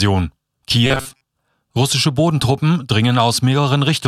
Kiew. Russische Bodentruppen dringen aus mehreren